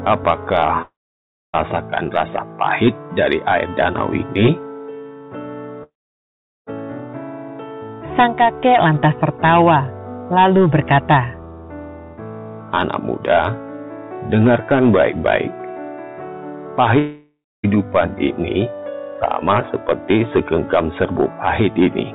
Apakah merasakan rasa pahit dari air danau ini? Sang kakek lantas tertawa, lalu berkata, Anak muda, dengarkan baik-baik. Pahitnya kehidupan ini sama seperti segenggam serbuk pahit ini